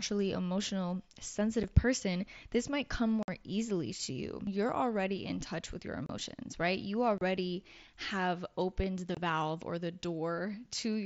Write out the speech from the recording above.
naturally emotional, sensitive person, this might come more easily to you. You're already in touch with your emotions, right? You already have opened the valve or the door to your